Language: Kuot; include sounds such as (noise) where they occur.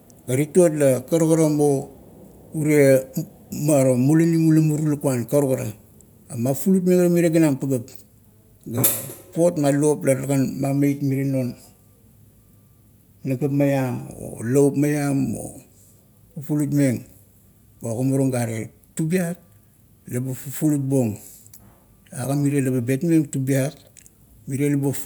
Ga tituot fa karukara o urie maro mulinim ula muru lakuan, karukara. Magulutmeng ara mirie ganam pagap ga, (noise) papot ma lop la talegan mameit mirie non, nagap maiam o laup maiam o fufulutmeng. Pa ogamarung gare, tubiat, leba fufulutbuong. Aga mirie laba betmeng tubiat, mirie leba o